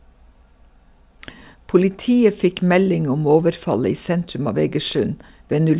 Politiet fikk melding om overfallet i sentrum av Egersund ved